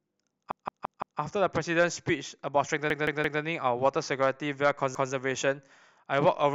after the President's speech about strengthening our water security via conservation I walked